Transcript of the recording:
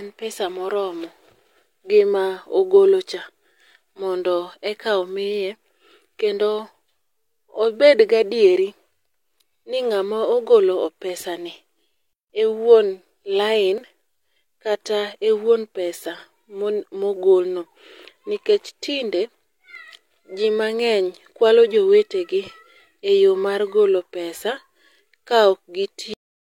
en pesa moromo gi ma ogolo cha mondo eka omiye . Kendo obed gi adieri ni ng'ama ogolo pesa ni e wuon line line kata e wuon pesa mogolno nikech tinde, ji mang'eny kwalo jowetegi e yo mar golo pesa ka ok gitiyo